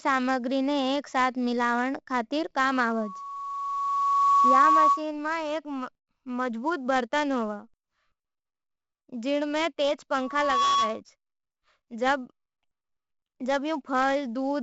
सामग्री ने एकसाथ मिलावण खातर काम आवाज। ई मशीन में एक मजबूत बर्तन होवे, जिण में तेज पंखा लगे होवे। जब थूं फल, दूध,